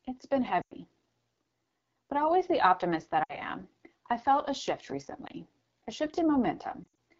it's been heavy. But always the optimist that am, I felt a shift recently, a shift in momentum.